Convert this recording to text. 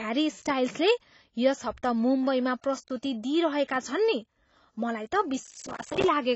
Harry स्टाइल्सले यस हप्ता मुम्बईमा प्रस्तुति दिइरहेका छन् नि। मलाई त विश्वासै लागेको